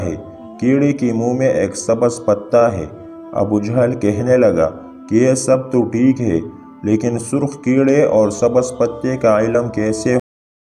ہے کیڑی کے منہ میں ایک سبس پتا ہے ابو جہل کہنے لگا کہ یہ سب تو ٹھیک ہے لیکن سرخ کیڑے اور سبس پتے کا علم کیسے